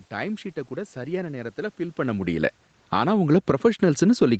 டைம்ஷீட்ட கூட சரியான நேரத்துல ஃபில் பண்ண முடியல, ஆனா உங்கள புரஃபஷனல்ஸ்னு சொல்லிக்கிறீங்க